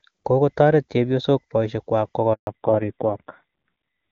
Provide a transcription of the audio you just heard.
Kogotoret chepyosok poishekwak kogonop korikwak